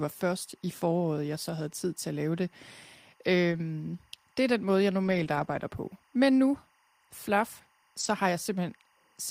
var først i foråret, jeg så havde tid til at lave det. Øh, det er den måde, jeg normalt arbejder på. Men nu, flaf, så har jeg simpelthen,